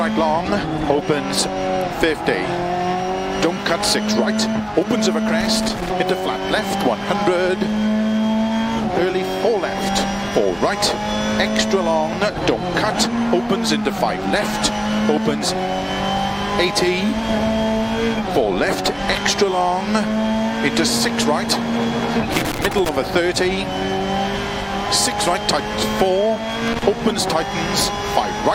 right long, opens 50. Don't cut six right, opens of a crest, into flat left, 100. Early four left, four right, extra long, don't cut, opens into five left, opens 80. Four left, extra long, into six right, keep middle of a 30, six right tightens four, opens tightens, five